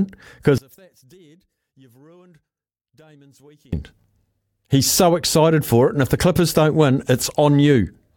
because if that's dead, you've ruined Damon's weekend. He's so excited for it, and if the Clippers don't win, it's on you.